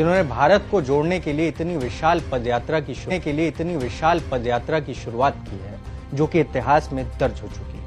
जिन्होंने भारत को जोड़ने के लिए इतनी विशाल पदयात्रा की शुरुआत की है जो कि इतिहास में दर्ज हो चुकी